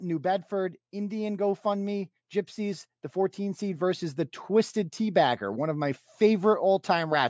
New Bedford, Indian GoFundMe, Gypsies, the 14 seed versus the Twisted Teabagger, one of my favorite all-time